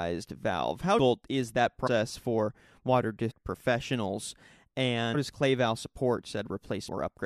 valve. How difficult is that process for water district professionals? And does Cla-Val support said replacement or upgrade